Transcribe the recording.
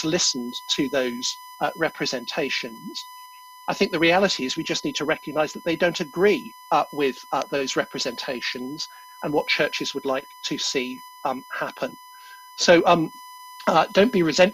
listened to those uh, representations. I think the reality is we just need to recognize that they don't agree uh, with uh, those representations and what churches would like to see um, happen. So um, uh, don't be resentful